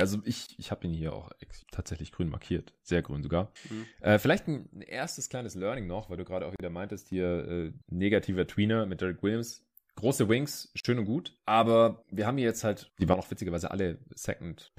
Also ich, ich habe ihn hier auch tatsächlich grün markiert, sehr grün sogar. Mhm. Äh, vielleicht ein, ein, erstes kleines Learning noch, weil du gerade auch wieder meintest, hier äh, negativer Tweener mit Derek Williams große Wings, schön und gut. Aber wir haben hier jetzt halt, die waren auch witzigerweise alle Second